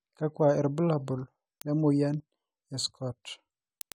kakua irbulabol le moyian e SCOT?